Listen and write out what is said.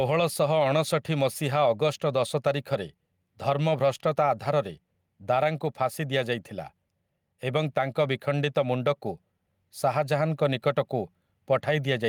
ଷୋହଳଶହ ଅଣଷଠି ମସିହା ଅଗଷ୍ଟ ଦଶ ତାରିଖରେ ଧର୍ମଭ୍ରଷ୍ଟତା ଆଧାରରେ ଦାରାଙ୍କୁ ଫାଶୀ ଦିଆଯାଇଥିଲା ଏବଂ ତାଙ୍କ ବିଖଣ୍ଡିତ ମୁଣ୍ଡକୁ ଶାହାଜାହାନ୍‌ଙ୍କ ନିକଟକୁ ପଠାଯାଇଥିଲା